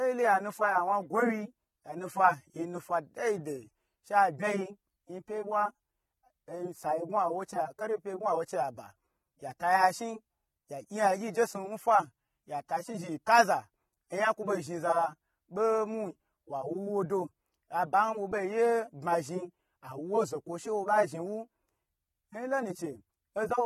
yilo ya na fa ya wan gwo wi, sanu fa yi nufa dei dei she abma yi yinpye yi bwa nosayi korife ngnu awo chayi ba ya taya shaiya gyi ya gyi n je su nfa ya shni zhni yi taza oyan kwo bo zhni za bo mwi wa wuwo do aba nwo bo ye bma zhni awu wo zoko she wo ba, zhi wu nlonu che oza wo